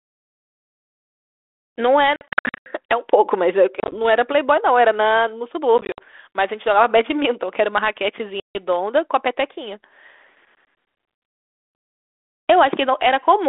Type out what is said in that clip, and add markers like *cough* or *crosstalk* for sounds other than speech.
Não é, *laughs* é um pouco, mas eu, eu não era playboy, não, era na, no subúrbio. Mas a gente jogava badminton, que era uma raquetezinha redonda com a petequinha. Eu acho que não, era comum,